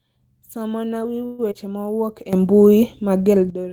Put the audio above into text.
somona wi weche mowuok e mbui mag Eldoret